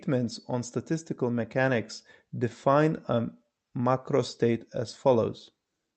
Treatments on statistical mechanics, define a macrostate as follows.